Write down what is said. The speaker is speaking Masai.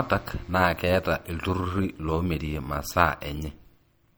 naa keeta ilturruri loomirie masaa enye